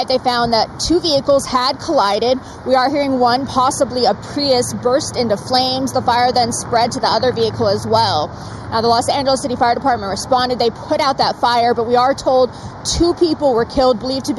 they found that two vehicles had collided. We are hearing one, possibly a Prius, burst into flames. The fire then spread to the other vehicle as well. Now, the Los Angeles City Fire Department responded. They put out that fire, but we are told two people were killed, believed to